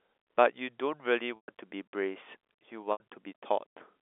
but you don't really want to be braced you want to be taut